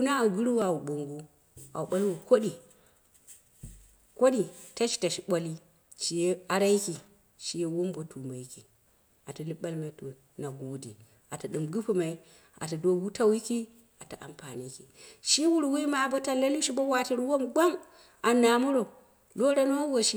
au gɨrwo au bong au ɓalwo koɗɨ, koɗi, tash tash bwali, shiye ara yiki shiye wombotu ma yiki, ata lip balmai to, ma gode ata ɗɨm gɗ ata do wutau yiki, ata ampan yiki, shi wuwu ma bo tan la kashu bo watɨru wom gwang, an ma mora lora na, woshi,